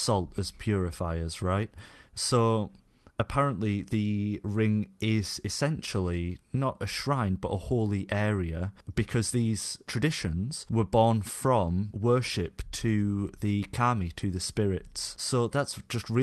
salt as purifiers, right? So apparently the ring is essentially not a shrine but a holy area because these traditions were born from worship to the kami to the spirits so that's just